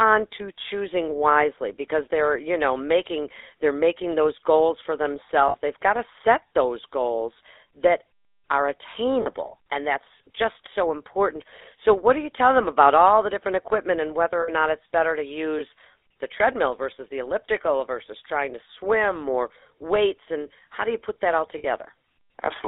on to choosing wisely because they're, you know, making they're making those goals for themselves. They've got to set those goals that are attainable. And that's just so important. So what do you tell them about all the different equipment and whether not it's better to use the treadmill versus the elliptical versus trying to swim or weights and how do you put that all together? Absolutely.